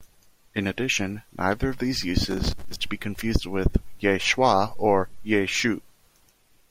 In addition, neither of these uses is to be confused with Yeshua or Yeshu.